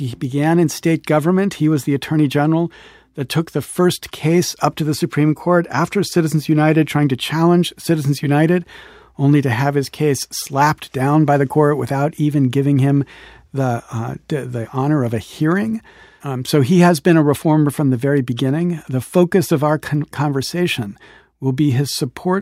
he began in state government. He was the attorney general that took the first case up to the Supreme Court after Citizens United, trying to challenge Citizens United, only to have his case slapped down by the court without even giving him the, uh, d- the honor of a hearing. Um, so he has been a reformer from the very beginning. The focus of our con- conversation will be his support